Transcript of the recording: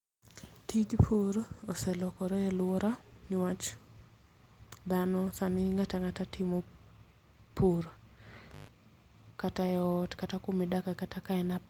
Tij pur oselokore e aluora niwach dhano sani ng'ato ang'ata timo pur kata e ot kata kumidake kata ka en